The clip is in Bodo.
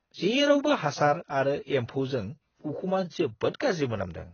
जेरावबो हासार आरो एम्फौजों उखुमा जोबोद गाज्रि मोनामदों!